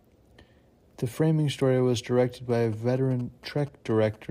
The framing story was directed by veteran "Trek" director